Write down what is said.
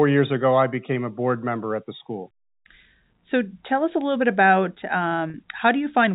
years ago, I became a board member at the school. So tell us a little bit about um, how do you find